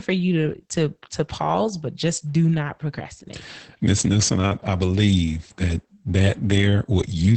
for you to to to pause, but just do not procrastinate. Miss Newsome, I, I believe that that there, what you